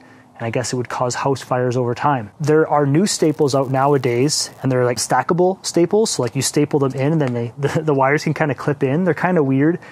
And I guess it would cause house fires over time. There are new staples out nowadays, and they're like stackable staples. So like you staple them in, and then they the, the wires can kind of clip in. They're kind of weird.